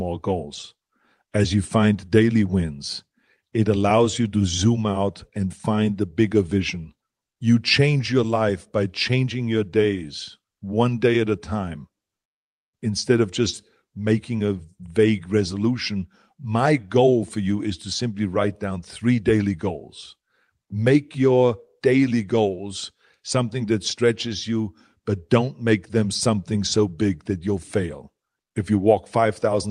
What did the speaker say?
small goals. As you find daily wins, it allows you to zoom out and find the bigger vision you change your life by changing your days one day at a time instead of just making a vague resolution. My goal for you is to simply write down three daily goals. Make your daily goals something that stretches you, but don't make them something so big that you'll fail. If you walk 5,000